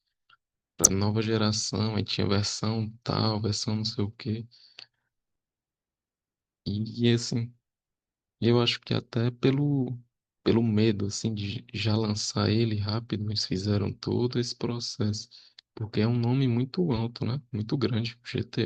pra nova geração, aí tinha versão tal, versão não sei o quê. E, e, assim, eu acho que até pelo, pelo medo, assim, de já lançar ele rápido, eles fizeram todo esse processo. Porque é um nome muito alto, né? Muito grande, GTA.